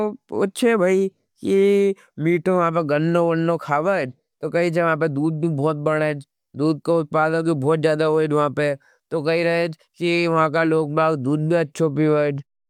पुछे भाई कि मीठों गन्नों वन्नों खावाई तो कही जावर दूद भूत बढ़ाईज। दूद को उतपादक बहुत जादा होईज वहाँ पे तो कही जावर का लोग बाग दूद भी अच्छो पिवाईज।